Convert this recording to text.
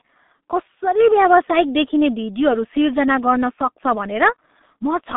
कसरी व्यावसायिक देखिने भिडियोहरू सिर्जना गर्न सक्छ भनेर म